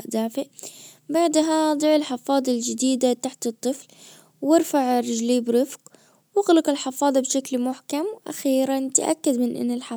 دافئ بعدها ضع الحفاظة الجديدة تحت الطفل وارفع رجليه برفق واغلق الحفاضة بشكل محكم واخيرا تأكد من ان